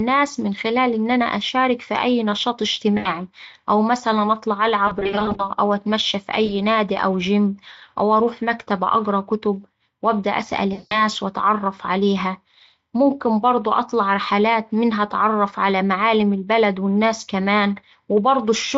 الناس من خلال إن أنا أشارك في أي نشاط اجتماعي أو مثلا أطلع ألعب رياضة أو أتمشى في أي نادي أو جيم أو أروح مكتبة أقرا كتب وأبدأ أسأل الناس وأتعرف عليها، ممكن برده أطلع رحلات منها أتعرف على معالم البلد والناس كمان وبرده الشغل